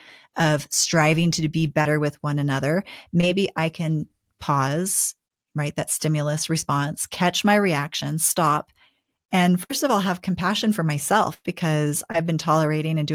of striving to be better with one another maybe i can pause right that stimulus response catch my reaction stop and first of all, have compassion for myself because I've been tolerating and doing